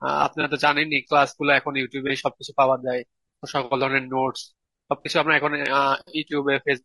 আহ, আপনারা তো জানেনই ক্লাসগুলো এখন ইউটিউবে সবকিছু পাওয়া যায় তো সকল ধরনের নোটস সবকিছু আমরা এখন আহ, ইউটিউবে